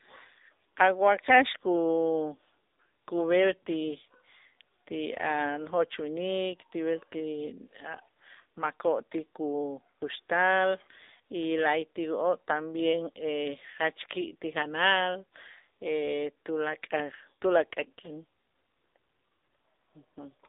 A' wakax ku- kub'el ti- ti a' nojoch winik ti b'el ti a' makoo' ti ku- kuxtal y la'ayti'oo' también jach ki' ti janal tulakaj tulak'a k'in.